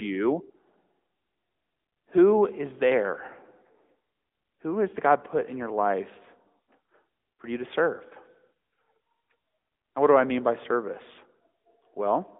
you, who is there? Who is the God put in your life for you to serve? And what do I mean by service? Well,